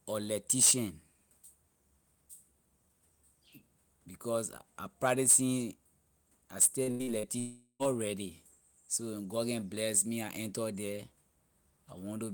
electrician because I practicing I studying electrician already so and god can bless me I enter the I want to